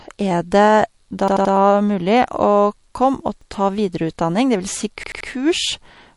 er det da mulig å komme og ta videreutdanning, det vil si kurs,